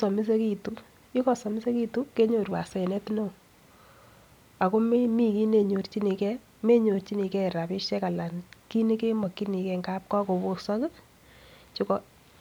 kosomisegitun ye kosomisegitun kenyoru hasenet neo ago momi kiy nenyorjinige menyoru rabishek anan kiit nekemokinige ngab kokobosok